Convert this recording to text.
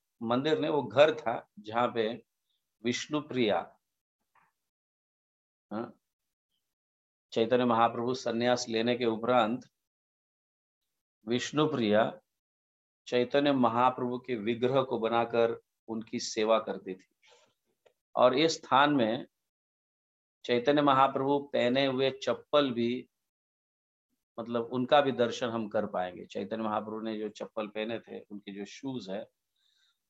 मंदिर ने वो घर था जहाँ पे विष्णुप्रिया हाँ, चैतन्य महाप्रभु सन्यास लेने के उपरांत विष्णुप्रिया चैतन्य महाप्रभु के विग्रह को बनाकर उनकी सेवा करती थी और इस स्थान में चैतन्य महाप्रभु पहने हुए चप्पल भी मतलब उनका भी दर्शन हम कर पाएंगे चैतन्य महाप्रभु ने जो चप्पल पहने थे उनके जो शूज है